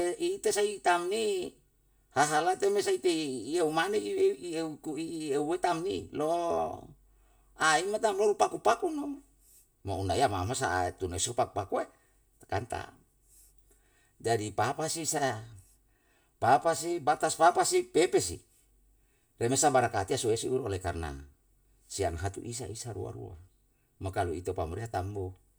ite sai tam ni hahalate me sei tei iiyo mane yo i eu ku i euye tam ni lo aim tam loru paku pakumo, mo unaya ama ama sa'a tune supa pakue? Kan tam. Jadi papasi sa, papasi batas papasi, pepe si. Remesa barakate suwesi uru oleh karna si anhatu isa, isa, rua, rua, mo kalo ite pamerintah tam bo